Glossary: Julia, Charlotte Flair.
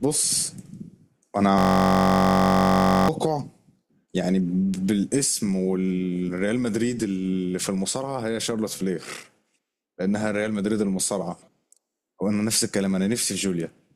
بص انا التوقع يعني بالاسم والريال مدريد اللي في المصارعه هي شارلوت فلير لانها ريال مدريد المصارعه وانا نفس الكلام انا نفسي في جوليا